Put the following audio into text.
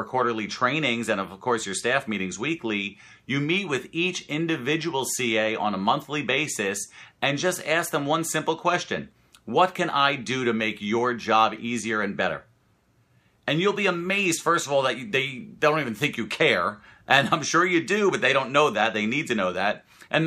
quarterly trainings and of course your staff meetings weekly, you meet with each individual CA on a monthly basis and just ask them one simple question. What can I do to make your job easier and better? And you'll be amazed, first of all, that they, they don't even think you care. And I'm sure you do, but they don't know that. They need to know that. And